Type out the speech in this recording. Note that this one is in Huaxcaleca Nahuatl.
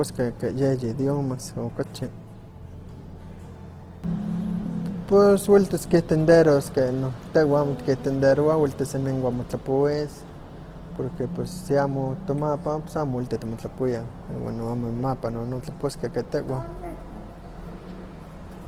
ka ika yeyi idiomas o okachi. Pues weltis kehtenderos keh tehwan amo tikentenderowah weltis ininwah motlapowis porque pues si amo tomapan pues amo tiweltih timotlapowiah iwa no amo inmapa nonon tlapowaskeh keh tehwan.